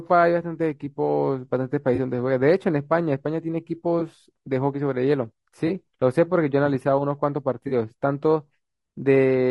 Europa hay bastantes equipos, bastantes países donde se juega. De hecho, en España, España tiene equipos de hockey sobre hielo. Sí, lo sé porque yo he analizado unos cuantos partidos, tanto de